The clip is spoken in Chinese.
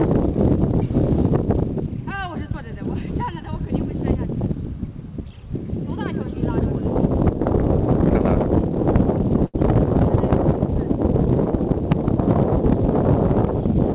我站着的我肯定会摔下去。多大条鱼拉着我